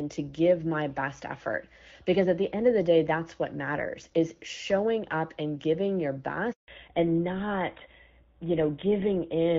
and to give my best effort. Because at the end of the day, that's what matters is showing up and giving your best and not, you know, giving in